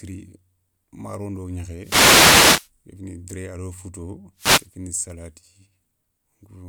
siri maro ndo gnékhé, ni déré ado fouto, kéfini salati,